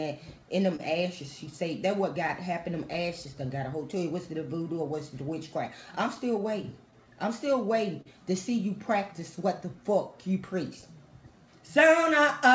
that in them ashes. She say that what got happened. Them ashes done got a whole to What's the voodoo or what's the witchcraft? I'm still waiting. I'm still waiting to see you practice what the fuck you preach. Sooner